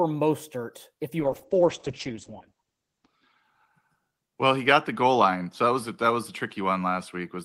Mostert if you are forced to choose one. Well, he got the goal line, so that was the, that was the tricky one last week was